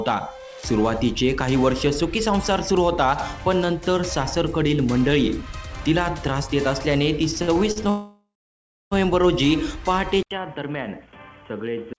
होता सुरुवातीचे काही वर्ष सुखी संसार सुरू होता पण नंतर सासरकडील मंडळी तिला त्रास देत असल्याने ती सव्वीस नोव्हेंबर रोजी पहाटेच्या दरम्यान सगळेजण